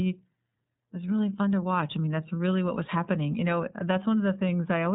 was really fun to watch. I mean, that's really what was happening. You know, that's one of the things I